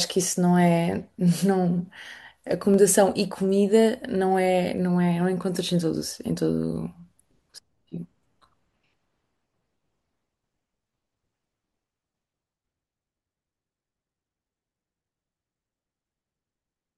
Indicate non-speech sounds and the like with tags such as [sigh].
que isso não é, [laughs] não, acomodação e comida não é, não é, não encontras em todo, em todo.